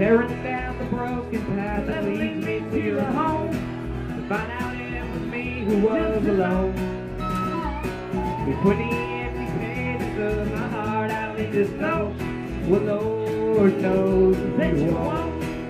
Tearing down the broken path that leads me to your home. To find out it was me who was alone. Between the empty pages of my heart, I leave this note. Well, Lord knows that you won't.